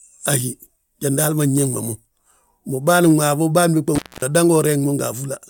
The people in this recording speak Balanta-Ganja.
a hí jandi hal ma nyeeŋ ma mo. Mbo, bâan waabo, bân ba dango uriŋ mo nga afúla.